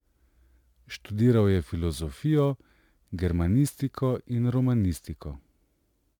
Študiral je filozofijo, germanistiko in romanistiko.